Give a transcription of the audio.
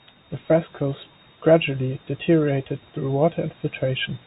The frescoes gradually deteriorated through water infiltration.